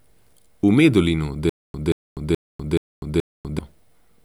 V Medulinu,